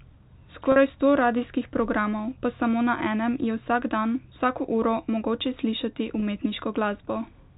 Skoraj sto radijskih programov, pa samo na enem je vsak dan, vsako uro mogoče slišati umetniško glasbo!